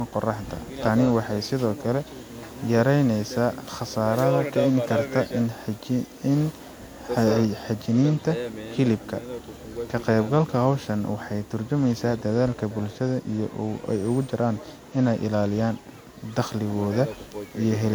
qabato, tani waxeey sido kale yareneysa qasaarada kaimani karta in xajininka hilibka, ka qeyb galka howshan waxaay turjumeysa dadaalka bulshada aay ugu jiraan ineey ilaaliyaan daqli gooda iyo